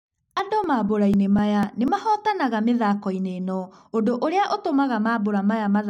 Andũ mambũrainĩ maya nĩmahotanaga mĩthakoinĩ ĩno ũndũ ũrĩa ũtũmaga mambũra maya